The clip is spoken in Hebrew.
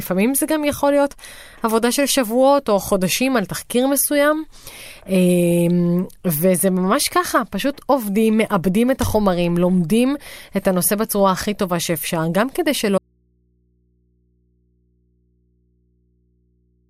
לפעמים זה גם יכול להיות עבודה של שבועות או חודשים על תחקיר מסוים. אמ, וזה ממש ככה, פשוט עובדים, מאבדים את החומרים, לומדים את הנושא בצורה הכי טובה שאפשר, גם כדי שלא